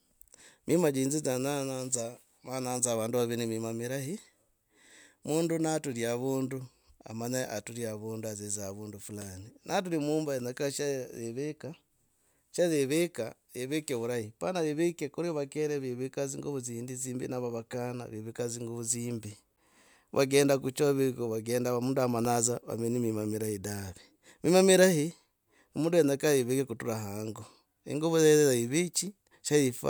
Mima cha inzi chanyanza ma nyanza vandu vave nemima mirahi. Mundu naturi avundu amanye aturi avundu adziza avuundu fulani. Naturi muumba yenyaka sha yiviki, sha yiviki vurahi hapana yevike kuri avakere vevika dzinguvo dzindi dzinibi navo vakano vevika dzinguvo dzimbi, vagendaa kuchovwe, vagendoa mundu amanya dza mundu ave ne mima mirahi dave. Mima mirahi mundu yenyoka yevike kutura hango. Inguvo yove yeviki ohe